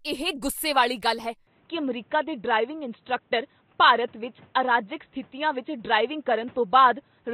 ਇਹ ਗੁੱਸੇ ਵਾਲੀ ਗੱਲ ਹੈ ਕੀ ਅਮਰੀਕਾ ਦੇ ਡਰਾਈਵਿੰਗ ਇੰਸਟ੍ਰਕਟਰ ਭਾਰਤ ਵਿੱਚ ਅਰਾਜਕ ਸਥਿਤੀਆਂ ਵਿੱਚ ਡਰਾਈਵਿੰਗ ਕਰਨ ਤੋਂ ਬਾਅਦ